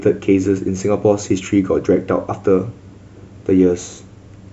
cases in Singapore's history got dragged out the years